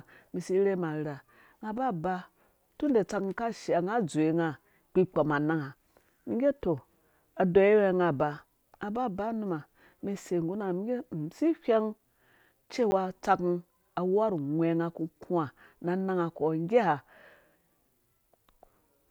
mi si rherhum arherheha nga ba tunda tsak mum ka shea nga dzowe nga kpikpɔm anangha ngge tɔ a deyowe nga ba nga ba ba numa mɛn sei ngurha nga ngge mum si whɛng cewa utsak mum a wea nu ngwhɛ nga ku kunga na nanga akɔ nggeha